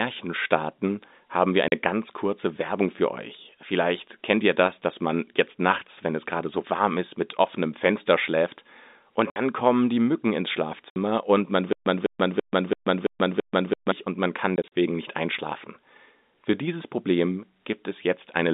Märchen starten, haben wir eine ganz kurze Werbung für euch. Vielleicht kennt ihr das, dass man jetzt nachts, wenn es gerade so warm ist, mit offenem Fenster schläft und dann kommen die Mücken ins Schlafzimmer und man und man kann deswegen nicht einschlafen. Für dieses Problem gibt es jetzt eine